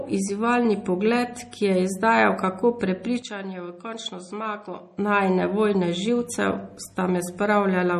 izzivalni pogled, ki je izdajal kako prepričan je v končno zmago najine vojne živcev, sta me spravljala